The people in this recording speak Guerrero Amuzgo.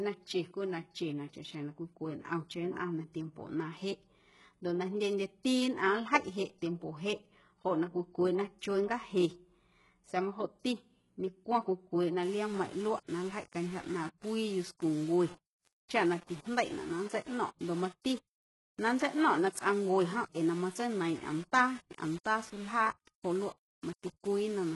che cweꞌ na che chaꞌxjeⁿ na cwicweeꞌ ntꞌomcheⁿ nnꞌaⁿ na tiempo ꞌnaaⁿ jeꞌ ndoꞌ na jndyendyeti nnꞌaⁿ nljeiꞌ jeꞌ tiempo jeꞌ joꞌ na cwicweeꞌna chuee ncaje sa̱a̱ majoꞌti ñecwa cwicweeꞌna liaameiⁿꞌ luaꞌ na nljeiꞌ cantyja ꞌnaaⁿꞌ cwii yuscuncue chaꞌ na tijndeiꞌnaꞌ na nntseiꞌno̱ⁿꞌ ndoꞌ mati na nntseiꞌno̱ⁿꞌ na tsꞌaⁿncue jom ee na matseineiiⁿ ñꞌoomndaa, ñꞌoomndaa suljaaꞌ joꞌ luaꞌ mati cwii nnom na